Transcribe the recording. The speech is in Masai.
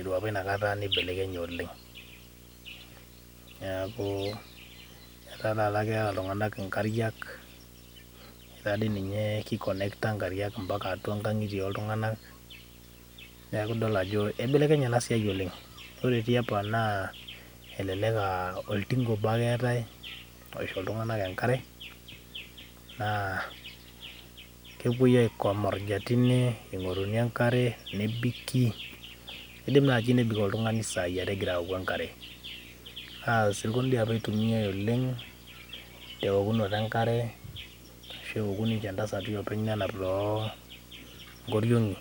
iteru api inakata nibelekenye oleng niaku etaa taata keeta iltung'anak inkariak etaa dii ninye kikonekta inkariak mpaka atua inkang'itie oltung'anak neeku idol ajo ibelekenye ena siai oleng, ore tiapa naa elelek aa oltinka obo ake eetae opisho iltung'anak enkare naa kepuoi aikomorja tine ing'oruni enkare nebiki nidim naaji oltung'ani isai are egira aoku enkare naa isirkon dii apa itumiae oleng teokunoto enkare ashu eoku ninche intasati openy nenap toonkoriong'i